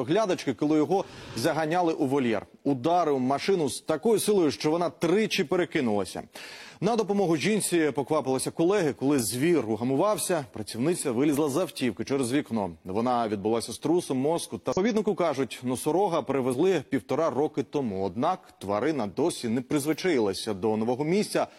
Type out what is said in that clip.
доглядачки, коли його заганяли у вольєр. Ударив машину з такою силою, що вона тричі перекинулася. На допомогу жінці поквапилися колеги. Коли звір угамувався, працівниця вилізла з автівки через вікно. Вона відбулася з трусом, мозку та саннами. У заповіднику кажуть, носорога привезли півтора роки тому. Однак тварина досі не призвичаїлася до нового місця,